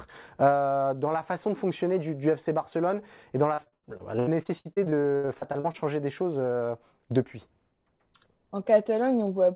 dans la façon de fonctionner du, FC Barcelone et dans la, nécessité de fatalement changer des choses depuis en Catalogne, on voit